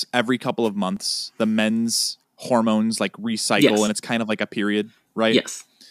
every couple of months the men's hormones like recycle yes. and it's kind of like a period, right? Yes.